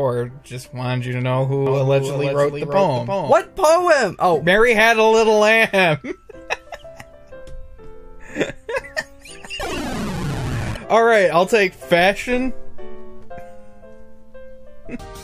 Just wanted you to know who allegedly wrote the poem. What poem? Oh. Mary had a little lamb. All right, I'll take fashion.